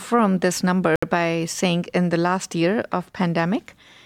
this number by saying in the last year of pandemic,